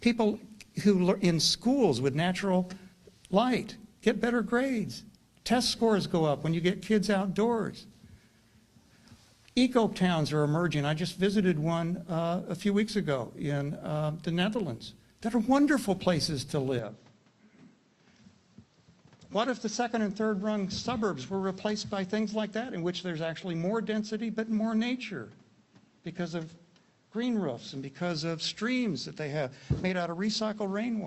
People who in schools with natural light get better grades. Test scores go up when you get kids outdoors. Eco-towns are emerging. I just visited one uh, a few weeks ago in uh, the Netherlands that are wonderful places to live. What if the second and third rung suburbs were replaced by things like that in which there's actually more density but more nature because of green roofs and because of streams that they have made out of recycled rainwater